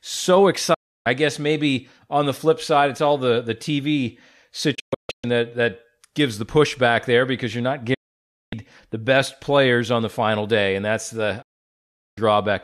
so exciting. I guess maybe on the flip side, it's all the, the TV situation that, that gives the pushback there because you're not guaranteed the best players on the final day. And that's the, drawback.